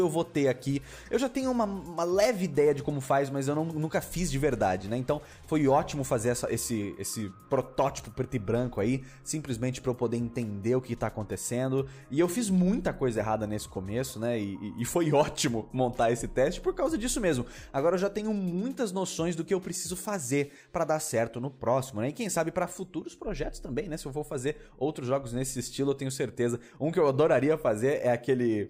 eu vou ter aqui. Eu já tenho uma, uma leve ideia de como faz, mas eu não, nunca fiz de verdade, né? Então foi ótimo fazer essa, esse, esse protótipo preto e branco aí, simplesmente para eu poder entender o que está acontecendo. E eu fiz muita coisa errada nesse começo, né? E, e foi ótimo montar esse teste por causa disso mesmo. Agora eu já tenho muitas noções do que eu preciso fazer para dar certo no próximo, né? E quem sabe para futuro futuros projetos também, né? Se eu for fazer outros jogos nesse estilo, eu tenho certeza. Um que eu adoraria fazer é aquele